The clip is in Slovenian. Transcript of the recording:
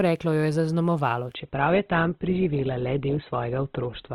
poreklo jo je zaznamovalo, čeprav je tam preživela le del svojega otroštva.